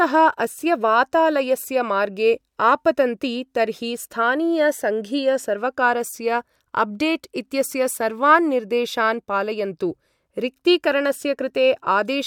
अस्य वातालस्य मार्गे आपतन्ति तर्हि स्थानीय सङ्घीय सर्वकारस्य अपडेट् इत्यस्य सर्वान् निर्देशान् पालयन्तु, रिक्तीकरणस्य कृते आदेशान्